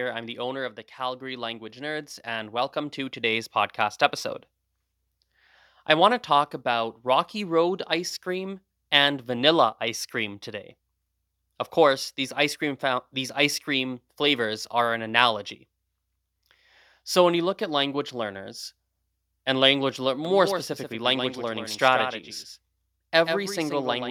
I'm the owner of the Calgary Language Nerds, and welcome to today's podcast episode. I want to talk about Rocky Road ice cream and vanilla ice cream today. Of course, these ice cream fa- these ice cream flavors are an analogy. So when you look at language learners and language le- more specifically language learning strategies, every single language